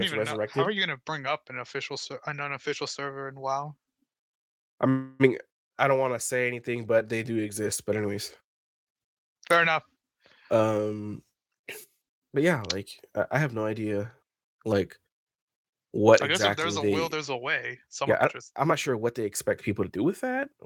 gets resurrected. Know. How are you gonna bring up an official ser- an unofficial server in WoW? I mean, I don't want to say anything, but they do exist. But anyways, fair enough. Um, but yeah, like I have no idea, like what I guess exactly if there's they, a will, there's a way. Somewhat yeah, I am not sure what they expect people to do with that,